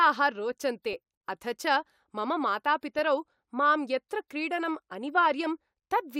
रोचन्ते, अथ च मम मातापितरौ मां यत्र क्रीडनम् अनिवार्यम्